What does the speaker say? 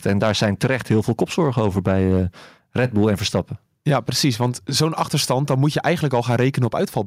En daar zijn terecht heel veel kopzorgen over bij eh, Red Bull en Verstappen. Ja, precies. Want zo'n achterstand, dan moet je eigenlijk al gaan rekenen op uitvalbeurten,